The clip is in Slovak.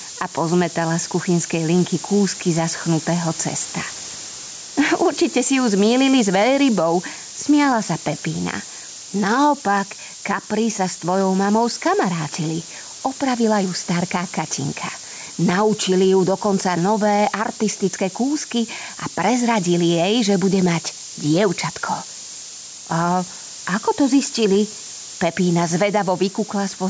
a pozmetala z kuchynskej linky kúsky zaschnutého cesta. Určite si ju zmýlili s veľrybou, smiala sa Pepína. Naopak, kapri sa s tvojou mamou skamarátili, opravila ju starká Katinka. Naučili ju dokonca nové artistické kúsky a prezradili jej, že bude mať dievčatko. A ako to zistili? Pepína zvedavo vykukla spoza